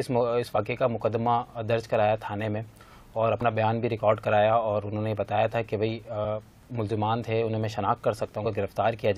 इस इस वाक़े का मुकदमा दर्ज कराया थाने में और अपना बयान भी रिकॉर्ड कराया और उन्होंने बताया था कि भाई मुलजमान थे उन्हें मैं शनाख्त कर सकता हूँ गिरफ़्तार किया